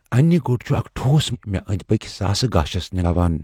انہِ گۄٹ چُھ اكھ ٹھوس ، مے اندۍ پكۍ ساسہٕ گاشس نینگلاوان ۔